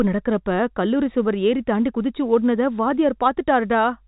நடக்கறப்ப கல்லூரி சுவர் ஏறித் தாண்டி குதிச்சு ஓடுனத வாத்தியார் பாத்துட்டார்டா!